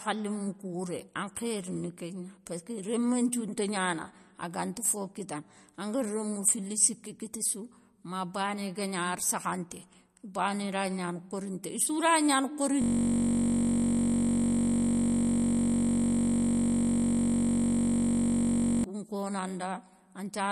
an lémou kou wouré an khéri ni ké nia paske rémé nthiou nta niana a gante fo kitane. An guére rémou fili siki kite sou, ma bané gue nia arsakhanté. Bané raye niane korinté. I sou raye niane korinté koun kone anda, an